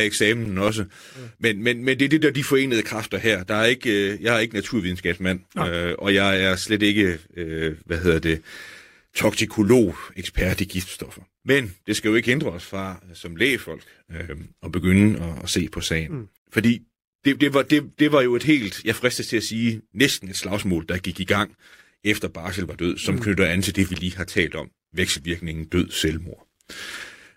eksamen også. Men, men, men det er det der de forenede kræfter her. Der er ikke, øh, jeg er ikke naturvidenskabsmand, øh, og jeg er slet ikke, øh, hvad hedder det, toksikolog, ekspert i giftstoffer. Men det skal jo ikke hindre os fra, øh, som lægefolk, øh, at begynde at, at se på sagen. Mm. Fordi det, det, var, det, det var jo et helt, jeg fristes til at sige, næsten et slagsmål, der gik i gang efter Barsel var død, som mm. knytter an til det, vi lige har talt om, vekselvirkningen død-selvmord.